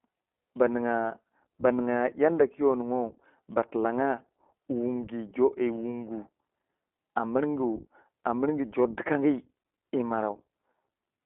ba ningya ba ningya yan da ku yo yi ningu, ba tilangya wungi jo en a miringu a miringu a miringu jor du kangi yi maran